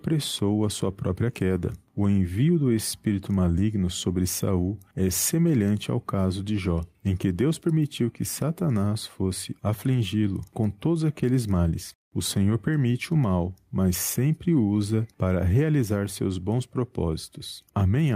apressou a sua própria queda. O envio do espírito maligno sobre Saul é semelhante ao caso de Jó, em que Deus permitiu que Satanás fosse afligi-lo com todos aqueles males. O Senhor permite o mal, mas sempre o usa para realizar seus bons propósitos. Amém,